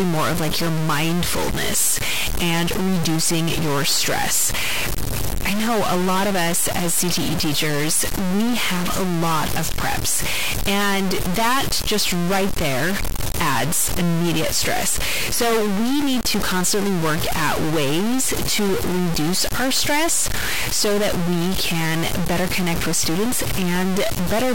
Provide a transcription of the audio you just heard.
more of like your mindfulness and reducing your stress. I know a lot of us as CTE teachers, we have a lot of preps. And that just right there adds immediate stress. So we need to constantly work at ways to reduce our stress so that we can better connect with students and better